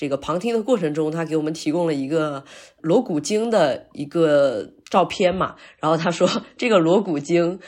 这个旁听的过程中，他给我们提供了一个锣鼓经的一个照片嘛，然后他说这个锣鼓经，